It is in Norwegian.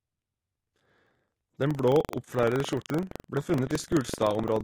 Den blå oppflerrede kjortelen ble funnet i Skulstadområdet.